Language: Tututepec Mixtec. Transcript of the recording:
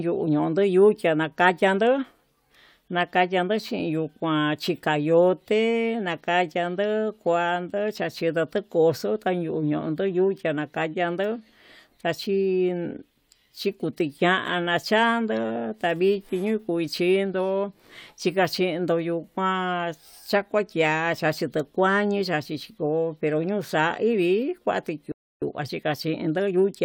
yuu nuu nuchiá takayando nakayando chinukuán, chikayote nakayandó kuando nachindo tukoxo ñiuu nuu nundo nuxhia nakayandó, chachi chikuti yiana chando taviki nuu kuchindó chikachinduu yuu kuán chakuaya chachindukuañi, ñachiko pero ñuu xa'a ivii ikuanriyu chikachindó yuchiá.